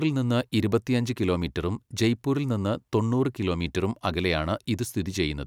നിന്ന് ഇരുപത്തിയഞ്ച് കിലോമീറ്ററും, ജയ്പൂരിൽ നിന്ന് തൊണ്ണൂറ് കിലോമീറ്ററും, അകലെയാണ് ഇത് സ്ഥിതിചെയ്യുന്നത്.